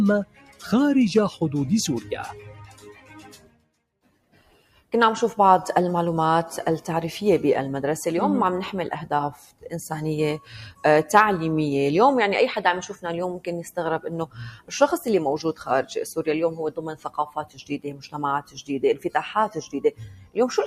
خارج حدود سوريا كنا عم نشوف بعض المعلومات التعريفيه بالمدرسه اليوم مم. عم نحمل اهداف انسانيه آه، تعليميه اليوم يعني اي حدا عم يشوفنا اليوم ممكن يستغرب انه الشخص اللي موجود خارج سوريا اليوم هو ضمن ثقافات جديده مجتمعات جديده انفتاحات جديده اليوم شو